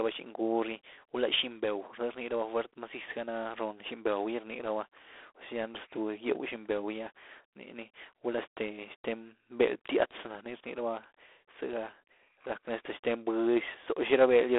xiny gúr gy, gulá xiny bé’w za rnirabá mazi gá ná run xiny bé’w gy rny rabá zyanzy zet budy gýew, bgwý xiny bé’w gy’ah nii ni gulá este xten beld btýatx ná, nii rnyrabá zëgá rack rá xtén bïzy ná, zó xi ra béel gy